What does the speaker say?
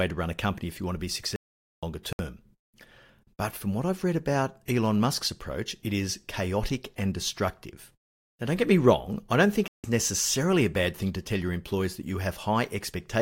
to run a company if you want to be successful longer term. But from what I've read about Elon Musk's approach, it is chaotic and destructive. Now, don't get me wrong, I don't think necessarily a bad thing to tell your employees that you have high expectations